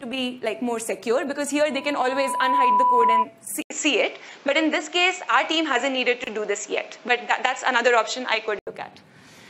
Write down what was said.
to be like more secure because here they can always unhide the code and see, see it. But in this case, our team hasn't needed to do this yet. But that's another option I could look at.